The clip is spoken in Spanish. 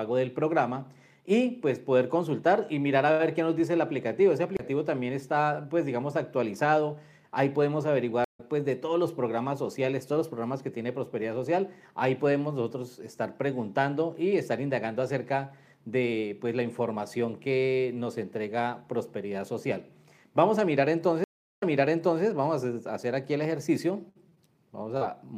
pago del programa y pues poder consultar y mirar a ver qué nos dice el aplicativo. Ese aplicativo también está pues digamos actualizado. Ahí podemos averiguar pues de todos los programas sociales, todos los programas que tiene Prosperidad Social. Ahí podemos nosotros estar preguntando y estar indagando acerca de pues la información que nos entrega Prosperidad Social. Vamos a mirar entonces, vamos a hacer aquí el ejercicio. Vamos a